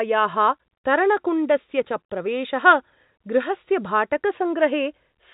तरणकुण्डस्य च प्रवेशः गृहस्य भाटकसङ्ग्रहे